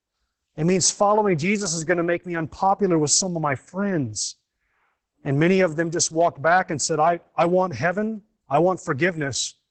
It means following Jesus is going to make me unpopular with some of my friends. And many of them just walked back and said, I, I want heaven, I want forgiveness,